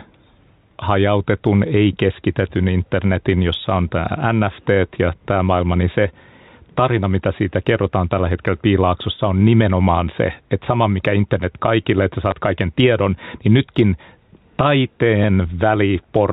hajautetun, ei keskitetyn internetin, jossa on tämä NFT ja tämä maailma, niin se tarina, mitä siitä kerrotaan tällä hetkellä piilaaksossa, on nimenomaan se, että sama mikä internet kaikille, että saat kaiken tiedon, niin nytkin taiteen väliportaat